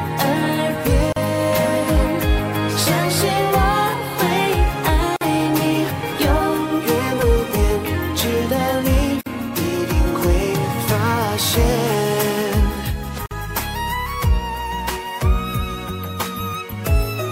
现